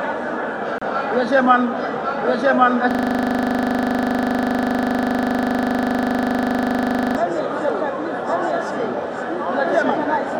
Mr. Chairman, Mr. let me explain. Mr. Chairman,